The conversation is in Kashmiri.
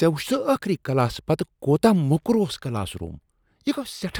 ژےٚ وُچھتھٕ ٲخٕری کلاسہٕ پتہٕ کوتاہ موٚکر اوس کلاس روٗم؟ یہ گو سیٹھاہ